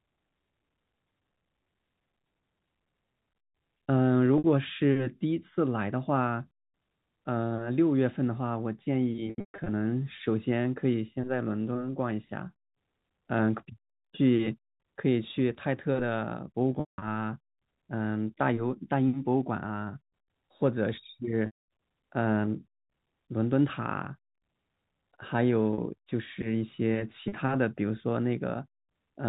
嗯，如果是第一次来的话，嗯，六月份的话，我建议你可能首先可以先在伦敦逛一下，嗯，去可以去泰特的博物馆啊，嗯，大游大英博物馆啊，或者是嗯，伦敦塔，还有就是一些其他的，比如说那个嗯，